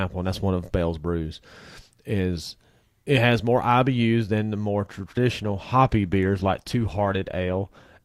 and that's one of Bell's brews. Is it has more IBUs than the more traditional hoppy beers like Two Hearted Ale